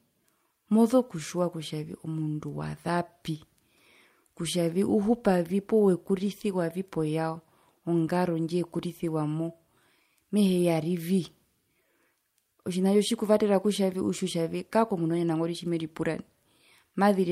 moso kutjiwa kutjavi omundu wazapi kutja uhupavi poo wekurisiwavi poyao ongaro ndjekurisiwamo mehee yarivii otjina tjo tjikuvatera kutjavii utjiwe kutjavi kako omundu wandje nangwari tjimeripura mazerire